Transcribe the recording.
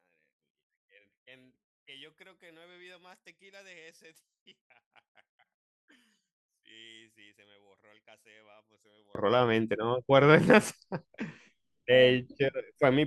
mía, que, que- que yo creo que no he bebido más tequila desde ese día. Sí, sí, se me borró el casé, pues se me borró la mente, no me acuerdo de nada. De hecho, fue mi